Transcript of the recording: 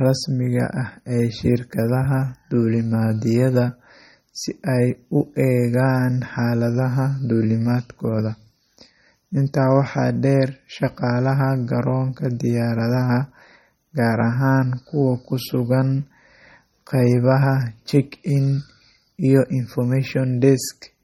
rasmiga ah ee shirkadaha duulimaadyada si ay u eegaan xaaladda duulimaadkooda. Intaa waxaa dheer, shaqaalaha garoonka diyaaradaha, gaar ahaan kuwa ku sugan qaybaha Check-in iyo Information Desk,